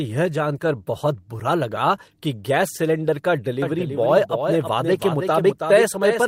यह जान कर बहुत बुरा लगा कि गैस सिलेंडर का डिलीवरी बॉय अपने वादे के मुताबिक तय समय पर नहीं